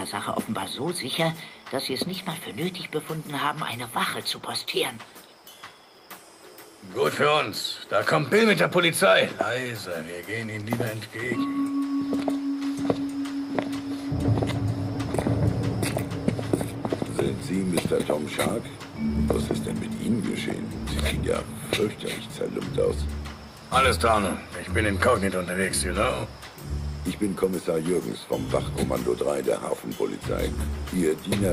Sache offenbar so sicher, dass sie es nicht mal für nötig befunden haben, eine Wache zu postieren. Gut für uns. Da kommt Bill mit der Polizei. Leise, wir gehen ihnen lieber entgegen. Sind Sie Mr. Tom Shark? Was ist denn mit Ihnen geschehen? Sie sehen ja fürchterlich zerlumpt aus. Alles Tarnung. Ich bin inkognito unterwegs, you know. Ich bin Kommissar Jürgens vom Wachkommando 3 der Hafenpolizei. Ihr Diener